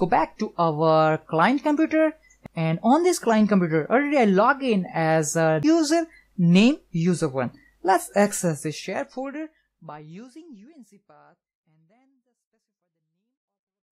go back to our client computer and on this client computer, already I log in as a user name user1. Let's access the shared folder by using UNC path and then the specify the name of our